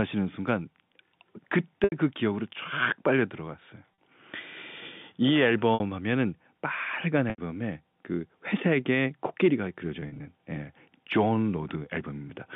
순간 그때 그 기억으로 쫙 빨려 들어갔어요. 이 앨범 하면은 빨간 앨범에 그 회색의 코끼리가 그려져 있는 예, 존 로드 앨범입니다.